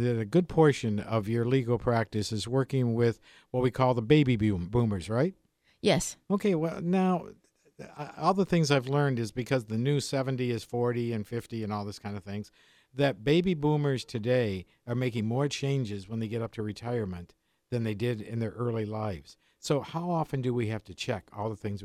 that a good portion of your legal practice is working with what we call the baby boom, boomers, right? Yes. Okay, well, now, all the things I've learned is because the new 70 is 40 and 50 and all this kind of things, that baby boomers today are making more changes when they get up to retirement than they did in their early lives. So, how often do we have to check all the things